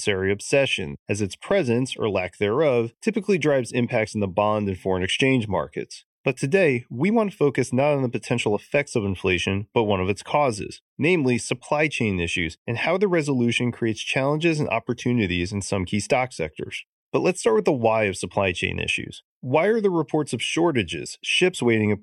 necessary obsession, as its presence, or lack thereof, typically drives impacts in the bond and foreign exchange markets. But today, we want to focus not on the potential effects of inflation, but one of its causes, namely supply chain issues and how the resolution creates challenges and opportunities in some key stock sectors. But let's start with the why of supply chain issues. Why are there reports of shortages, ships waiting at